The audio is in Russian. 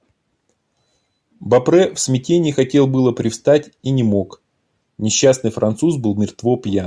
Бопре в смятении хотел было привстать и не мог: несчастный француз был мертво пьян.